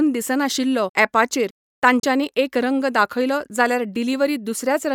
दिसनाशिल्लो एपाचेर तांच्यानी एक रंग दाखयलो जाल्यार डिलीवरी दुसऱ्याच